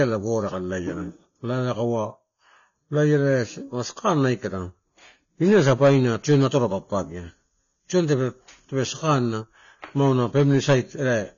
gore aika lalaiala kaua lulaiala na sakanna aika ine sa baina tioni atoro pa papagia. Tioni tape sakanna, ma auna family side, ela